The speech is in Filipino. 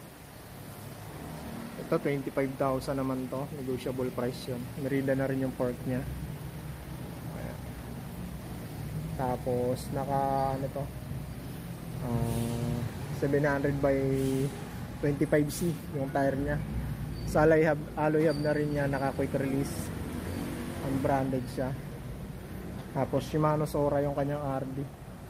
Ito 25,000 naman to. Negotiable price yun. Merida na rin yung fork niya. Tapos naka ano to? Uh, ah, 700 by 25C yung tire niya. Sa alloy hub, alloy hub na rin niya naka quick release. ang branded siya. Tapos Shimano Sora yung kanyang RD.